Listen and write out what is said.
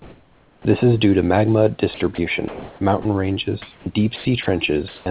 This is due to magma distributions, mountain ranges, deep sea trenches, and